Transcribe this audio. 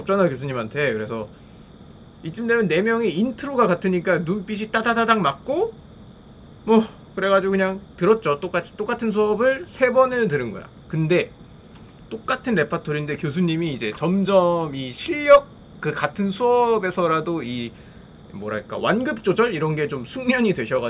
없잖아 요 교수님한테 그래서 이쯤 되면 네 명이 인트로가 같으니까 눈빛이 따다다닥 맞고 뭐 그래가지고 그냥 들었죠. 똑같이 똑같은 수업을 세 번을 들은 거야. 근데 똑같은 레파토리인데 교수님이 이제 점점 이 실력 그 같은 수업에서라도 이 뭐랄까 완급 조절 이런 게 좀 숙련이